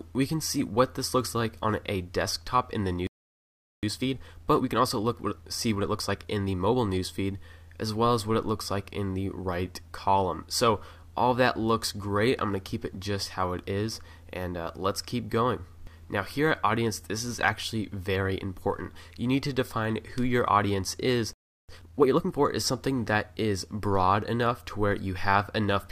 we can see what this looks like on a desktop in the newsfeed but we can also look see what it looks like in the mobile newsfeed as well as what it looks like in the right column. So all that looks great. I'm going to keep it just how it is and uh, let's keep going. Now here at audience, this is actually very important. You need to define who your audience is. What you're looking for is something that is broad enough to where you have enough